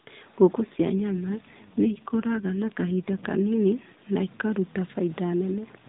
Ngũkũ cia nyama nĩ ikũraga na kahinda kanini na ikarũta faida nene.